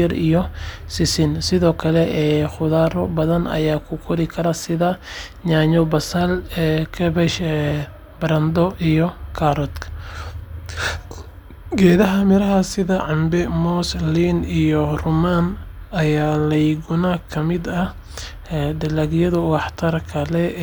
iyo sisin. Sidoo kale, khudrado badan ayaa ku kori kara sida yaanyo, basal, kaabash, barandhe, iyo karootada. Geedaha miraha sida cambe, moos, liin, iyo rummaan ayaa iyaguna ka mid ah dalagyada waxtarka leh